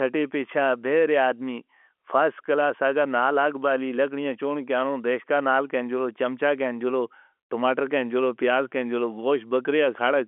سٹے پچھا بہرے آدمی فاس کلاس آ گا نال آگ بالی لکڑیاں چونکیاں نو دیشکا نال کہنجلو: چمچہ کہنجلو، ٹماتر کہنجلو، پیاز کہنجلو، گوشت بکریہ کھڑکتے،